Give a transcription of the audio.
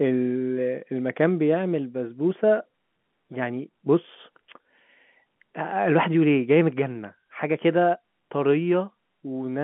ال- المكان بيعمل بسبوسه يعني بص الواحد يقول ايه جاي من الجنة حاجة كده طرية ونازل